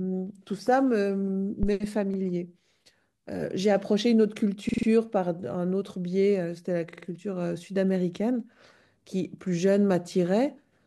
hum, tout ça me m'est familier. Euh, j'ai approché une autre culture par un autre biais, euh, c'était la culture euh, sud-américaine qui, plus jeune, m'attirait.